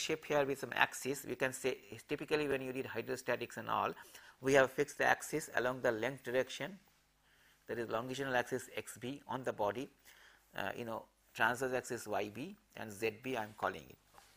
shape here with some axis, we can say typically when you read hydrostatics and all, we have fixed the axis along the length direction that is longitudinal axis xb on the body, uh, you know transverse axis yb and zb I am calling it.